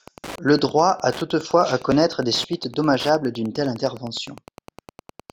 Le droit a toutefois à connaître des suites dommageables d’une telle intervention.